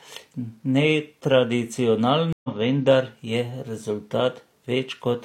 netradicionalno, vendar je rezultat več kot